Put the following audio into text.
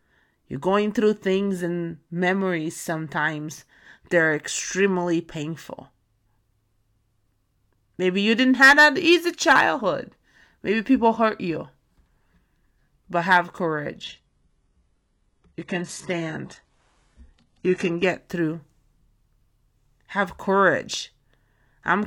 You're going through things and memories sometimes they're extremely painful. Maybe you didn't have an easy childhood. Maybe people hurt you. But have courage. You can stand. You can get through. Have courage. I'm